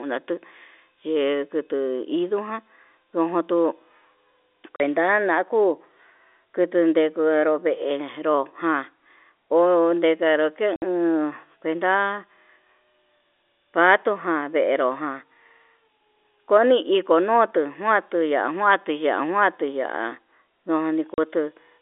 njunda tuu ye'e kutu indoján kojuntuu kuenta nakuu, kutun ndekanro venró ján ovekanro juun kuenta patoján venró ján koni iko no'oto juantuya juantuya najuanduya ndon kutuu